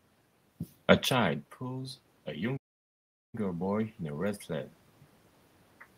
A child pulls a younger boy in a red sled.